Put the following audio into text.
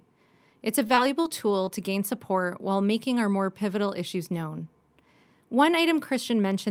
It's a valuable tool to gain support while making our more pivotal issues known. One item Christian mentioned